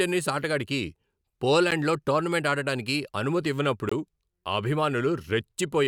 Tennis ఆటగాడికి పోలాండ్లో tournament ఆడటానికి అనుమతి ఇవ్వనప్పుడు అభిమానులు రెచ్చిపోయారు.